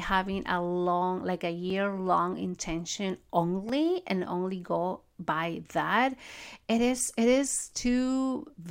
having a long like a year long intention only and only go by that it is it is too